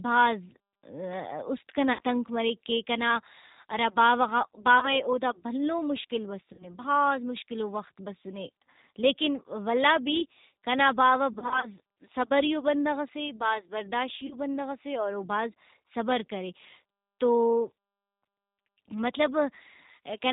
بھاز اُست کنا تنک مریک کہ کنا ہرا باوہ غا باوہ اے اودا بھلو مشکل بسنے بھاز مشکلو وخت بسنے لیکن ولدا بھی کنا باوہ بھاز صبریئو بندغ سے بھاز برداشتیئو بندغ سے اور او بھاز صبر کرے۔ تو مطلب کنا